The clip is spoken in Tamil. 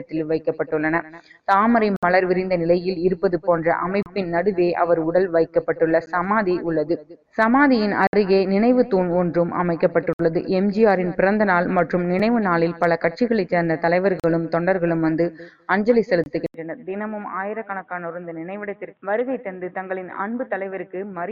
வைக்கப்பட்டுள்ளன தாமரை மலர் விரிந்த நிலையில் இருப்பது போன்ற அமைப்பின் நடுவே அவர் உடல் வைக்கப்பட்டுள்ள சமாதி உள்ளது சமாதியின் அருகே நினைவு தூண் ஒன்றும் அமைக்கப்பட்டுள்ளது எம்ஜிஆரின் பிறந்த நாள் மற்றும் நினைவு நாளில் பல கட்சிகளைச் சேர்ந்த தலைவர்களும் தொண்டர்களும் வந்து அஞ்சலி செலுத்துகின்றனர் தினமும் ஆயிரக்கணக்கானோர் இந்த நினைவிடத்திற்கு வருகை தந்து தங்களின் அன்பு தலைவருக்கு